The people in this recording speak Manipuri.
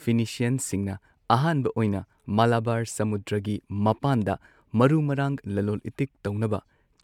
ꯐꯣꯏꯅꯤꯁꯤꯌꯟꯁꯤꯡꯅ ꯑꯍꯥꯟꯕ ꯑꯣꯏꯅ ꯃꯂꯕꯥꯔ ꯁꯃꯨꯗ꯭ꯔꯒꯤ ꯃꯄꯥꯟꯗ ꯃꯔꯨ ꯃꯔꯥꯡ ꯂꯂꯣꯟ ꯏꯇꯤꯛ ꯇꯧꯅꯕ